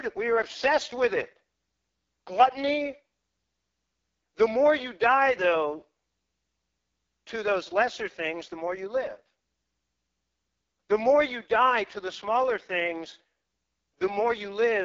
we are obsessed with it. Gluttony. The more you die, though, to those lesser things, the more you live. The more you die to the smaller things, the more you live